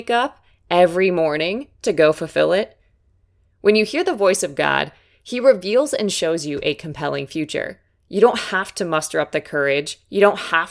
up every morning to go fulfill it? When you hear the voice of God, he reveals and shows you a compelling future. You don't have to muster up the courage. You don't have